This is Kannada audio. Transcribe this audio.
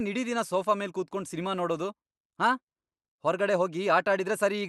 ಇಡೀ ದಿನ ಸೋಫಾ ಮೇಲ್ ಕೂತ್ಕೊಂಡ್ ಸಿನ್ಮಾ ನೋಡೋದು, ಆಂ? ಹೊರ್ಗಡೆ ಹೋಗಿ ಆಟಾಡಿದ್ರೇ ಸರಿ